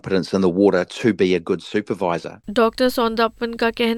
سونداپن کا کہنا